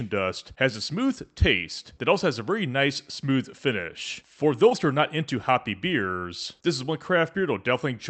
dust, has a smooth taste that also has a very nice smooth finish. For those who are not into hoppy beers, this is one craft beer to definitely